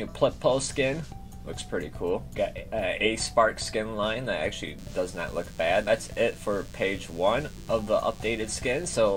Plippo skin, looks pretty cool. Got uh, a Spark skin line that actually does not look bad. That's it for page one of the updated skin, so